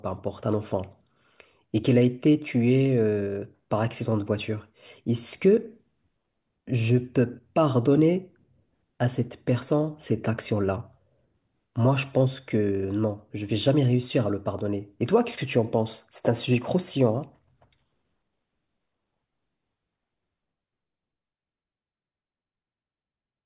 peu importe un enfant, et qu'il a été tué euh, par accident de voiture, est-ce que je peux pardonner? à cette personne cette action-là. Moi, je pense que non, je vais jamais réussir à le pardonner. Et toi, qu'est-ce que tu en penses? C'est un sujet croustillant, hein?